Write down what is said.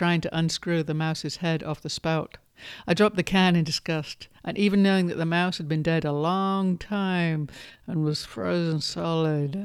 trying to unscrew the mouse's head off the spout. I dropped the can in disgust, and even knowing that the mouse had been dead a long time and was frozen solid,